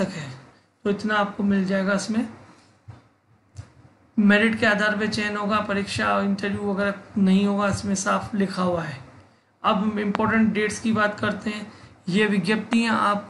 तक है तो इतना आपको मिल जाएगा इसमें मेरिट के आधार पे चयन होगा परीक्षा इंटरव्यू वगैरह नहीं होगा इसमें साफ लिखा हुआ है अब हम इम्पोर्टेंट डेट्स की बात करते हैं ये विज्ञप्तियाँ आपको